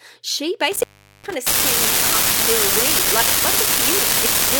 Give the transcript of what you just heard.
she basically of stands up to do a wee, like like a human. It's really